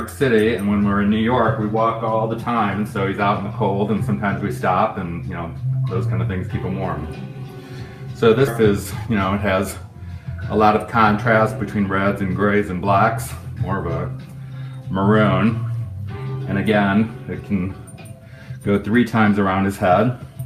City, and when we're in New York, we walk all the time, and so he's out in the cold, and sometimes we stop, and, you know, those kind of things keep him warm. So this is, you know, it has a lot of contrast between reds and grays and blacks, more of a maroon again, it can go three times around his head.